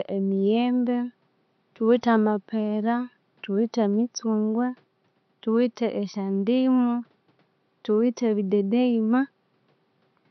emiyembe, thuwithe amapira, thuwithe emitsungwe, thuwithe esya ndimu, thuwithe ebidedeyima,